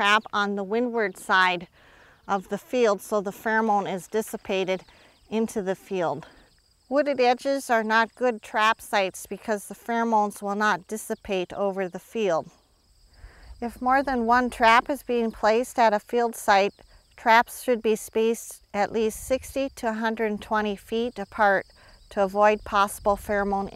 trap on the windward side of the field so the pheromone is dissipated into the field. Wooded edges are not good trap sites because the pheromones will not dissipate over the field. If more than one trap is being placed at a field site, traps should be spaced at least 60 to 120 feet apart to avoid possible pheromone